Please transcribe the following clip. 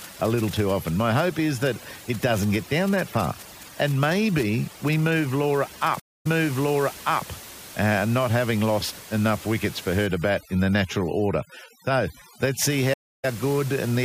a little too often. My hope is that it doesn't get down that far. And maybe we move Laura up. Uh, not having lost enough wickets for her to bat in the natural order. So let's see how good, and the